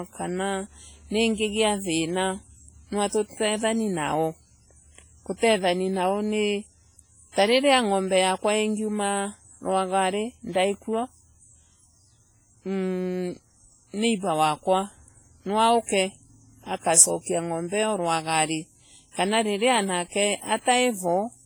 kuna ningigia thina nwa tutethanie nao gutethania nao ni tariria ngombe yakwa ingiuma rwagari ndaikuo, neighbour wakwa nwauke agacokia ngombe io rwagari Kana anake riria ataivo